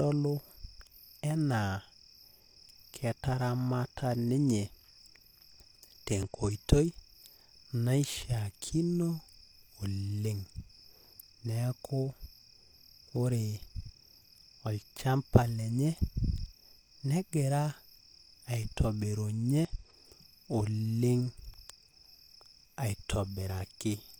enaa ketaramata ninye tenkoitoi naishaakino oleng. Neeku, ore olchamba lenye, negira aitobirunye oleng aitobiraki.